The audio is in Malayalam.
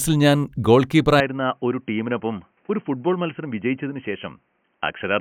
ഞാൻ ഗോൾകീപ്പറായിരുന്ന ഒരു ടീമിനൊപ്പം ഒരു ഫുട്ബോൾ മത്സരം വിജയിച്ചതിന് ശേഷം അക്ഷരാർത്ഥത്തിൽ